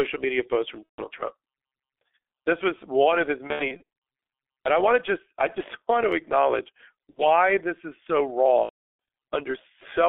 social media post from Donald Trump. This was one of his many. And I want to just, I just want to acknowledge why this is so wrong under so